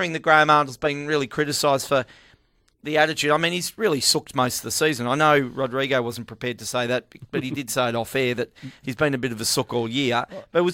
that Graham Arnold's been really criticised for the attitude, I mean, he's really sooked most of the season. I know Rodrigo wasn't prepared to say that, but he did say it off air that he's been a bit of a sook all year. But it was